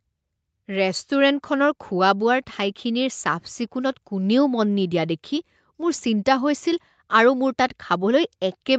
ৰেষ্টুৰেণ্টখনৰ খোৱা বোৱাৰ ঠাইখিনিৰ চাফ চিকুণত কোনেও মন নিদিয়া দেখি মোৰ চিন্তা হৈছিল আৰু মোৰ তাত খাবলৈ একেবাৰে